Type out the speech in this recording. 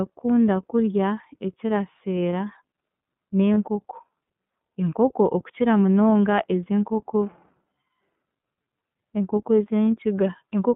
kurya ekiraseera n'enkoko. Enkoko okukira munonga ez'enkoko enkoko ez'Enkiga. Enkoko